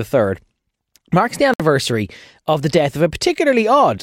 3rd, marks the anniversary of the death of a particularly odd